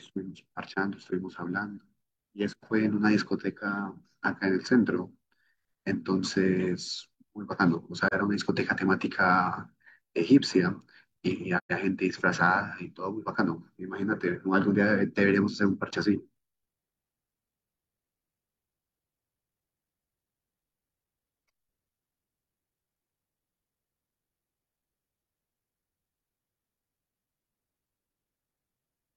estuvimos parchando, estuvimos hablando. Y eso fue en una discoteca acá en el centro. Entonces, muy bacano. O sea, era una discoteca temática egipcia y había gente disfrazada y todo muy bacano. Imagínate, ¿no? algún día deberíamos hacer un parche así.